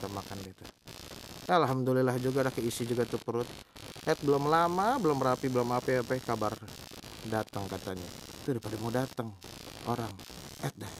makan deh tu, alhamdulillah juga dah keisi juga tu perut, et belum lama belum rapi belum ape ape kabar datang katanya, tuh dah pada mau datang orang, et deh